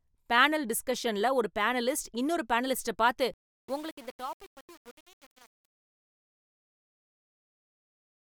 panel டிஸ்கஷன்ல ஒரு panelist இன்னொரு பேனலிஸ்டப் பாத்து "உங்களுக்கு இந்த டாபிக் பத்தி ஒண்ணுமே தெரியாது, நீங்க அர்த்தமே இல்லாம பேசுறீங்க" அப்படின்னு கத்துனாரு